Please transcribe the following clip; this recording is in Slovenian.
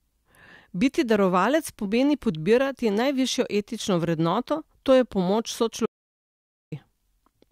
Biti darovalec pomeni podpirati najvišjo etično vrednoto, to je pomoč sočloveku